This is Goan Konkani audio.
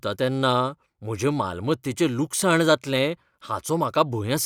धुता तेन्ना म्हजे मालमत्तेचें लुकसाण जातलें हाचो म्हाका भंय